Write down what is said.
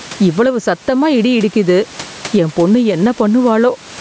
இவ்வளவு சத்தமா இடி இடிக்குது என் பொண்ணு என்ன பண்ணுவாளோ?